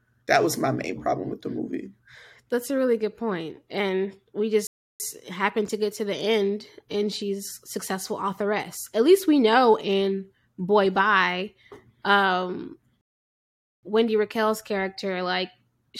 That was my main problem with the movie. That's a really good point. And we just happened to get to the end and she's successful authoress. At least we know in Boy Bye, um, Wendy Raquel's character, like